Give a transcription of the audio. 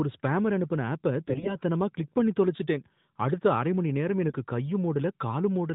ஒரு ஸ்பேமர் அனுப்புன ஆப்ப தெரியாத்தனமா கிளிக் பண்ணி தொலைச்சுட்டேன், அடுத்த அரை மணிநேரம் எனக்கு கையும் ஓடல காலும் ஓடல